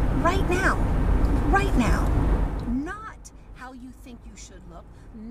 right now. Right now not how you think you should look,